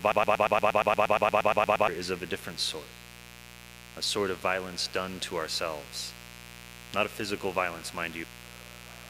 is of a different sort, a sort of violence done to ourselves. Not a physical violence, mind you.